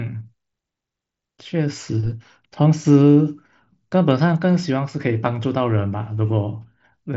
嗯。确实，同时根本上更希望是可以帮助到人吧。如果人